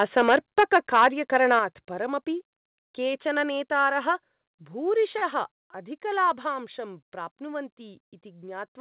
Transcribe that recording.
असमर्पककार्यकरणात्परमपि केचन नेतारः भूरिशः अधिकलाभांशं प्राप्नुवन्ति इति ज्ञात्वा